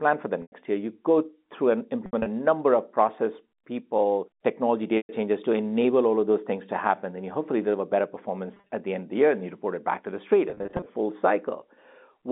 plan for the next year, you go through and implement a number of process people, technology, data changes to enable all of those things to happen, then you hopefully deliver better performance at the end of the year and you report it back to the street. And it's a full cycle.